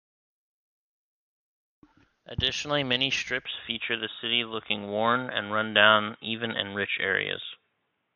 Additionally many strips feature the city looking worn and run-down even in "rich" areas.